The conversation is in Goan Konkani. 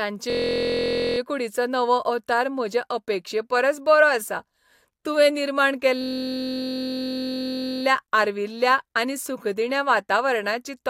रांदचीकूडीचो नवो अवतार म्हजे अपेक्षे परस बरोआसा, तुवें निर्माण केल्ल्या आर्विल्ल्या आनी सुखदिण्या वातावरणाची